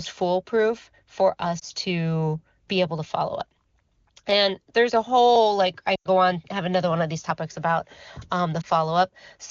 foolproof for us to be able to follow up and there's a whole like i go on have another one of these topics about um, the follow-up